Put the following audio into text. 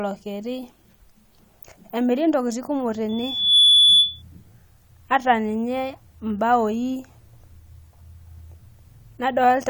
olokeri emiri ntokitin kumok tene ata nye mbaoi nadolta